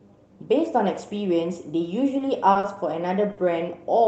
based on experience they usually ask for another brand or